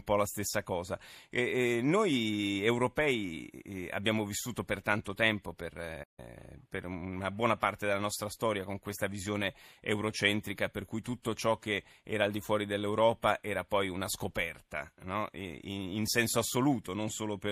po' la stessa cosa. noi europei eh, abbiamo vissuto per tanto tempo, per, eh, per, una buona parte della nostra storia, con questa visione eurocentrica, per cui tutto ciò che era al di fuori dell'Europa era poi una scoperta, no? in, in senso assoluto, non solo per